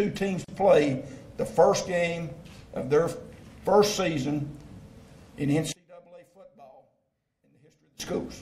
teams play the first game of their first season in NCAA football in the history of the schools.